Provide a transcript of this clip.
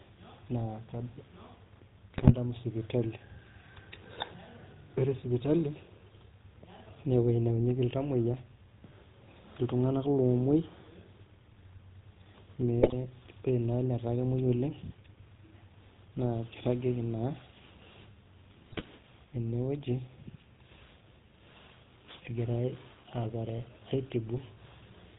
na kadamu sipitali ore sipitali na ewoi nayaunyeki iltamoyia ltunganak omoi ore olataa kemwoi oleng na kiragieki na enewueji egirai aapare